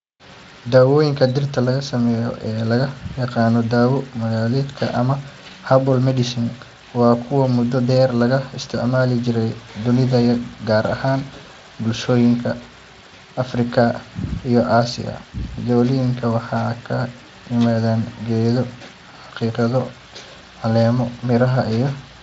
Daawooyinka dhirta laga sameeyo ee loo yaqaan daawo dhaqameedka ama herbal medicine waa kuwo muddo dheer laga isticmaali jiray dunida, gaar ahaan bulshooyinka Afrika iyo Aasiya. Daawooyinkan waxay ka yimaadaan geedo, xidido, caleemo, miraha iyo